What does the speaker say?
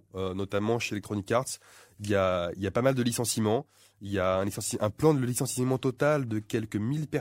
euh, notamment chez Electronic Arts, il y a, y a pas mal de licenciements. Il y a un, un plan de licenciement total de quelques 1000